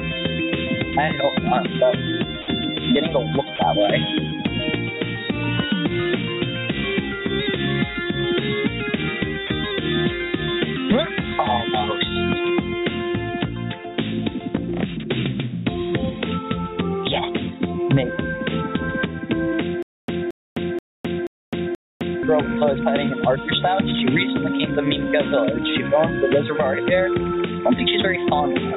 I don't know, but it's getting to look that way. Almost. Yes! Maybe. girl that's always hiding in Arthur's house? She recently came to Mimiga Village. She fell into the reservoir here I don't think she's very fond of